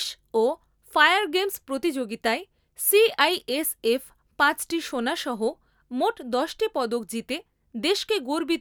ও fire games প্রতিযোগিতায় CISF পাঁচটি সোনা সহ মোট দশটি পদক জিতে দেশকে গর্বিত